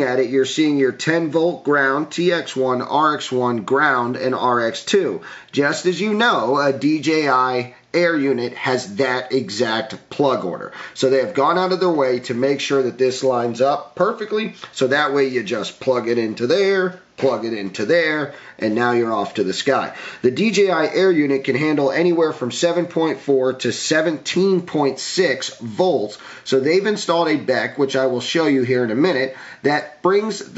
at it, you're seeing your 10 volt ground, TX1, RX1, ground, and RX2. Just as you know, a DJI air unit has that exact plug order. So they have gone out of their way to make sure that this lines up perfectly. So that way you just plug it into there, plug it into there, and now you're off to the sky. The DJI Air unit can handle anywhere from 7.4 to 17.6 volts, so they've installed a BEC, which I will show you here in a minute, that brings the